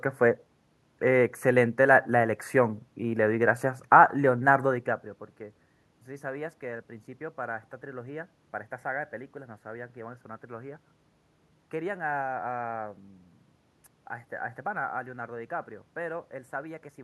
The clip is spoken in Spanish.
que fue eh, excelente la, la elección y le doy gracias a Leonardo DiCaprio, porque no sé si sabías que al principio para esta trilogía, para esta saga de películas, no sabían que iban a ser una trilogía, querían a, a, a este, a este pana, a Leonardo DiCaprio, pero él sabía que se